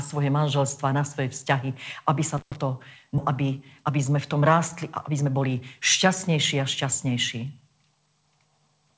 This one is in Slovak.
svoje manželstva, na svoje vzťahy, aby sa toto aby, aby sme v tom rástli a aby sme boli šťastnejší a šťastnejší.